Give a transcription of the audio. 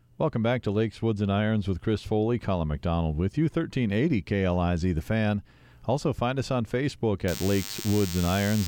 Welcome back to Lakes, Woods, and Irons with Chris Foley, Colin McDonald with you, 1380 KLIZ The Fan. Also, find us on Facebook at Lakes, Woods, and Irons,